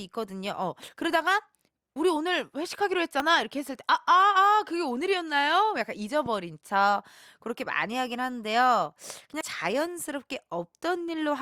있거든요. 어, 그러다가 우리 오늘 회식하기로 했잖아. 이렇게 했을 때, 아, 아, 아, 그게 오늘이었나요? 약간 잊어버린 척. 그렇게 많이 하긴 하는데요. 그냥 자연스럽게 없던 일로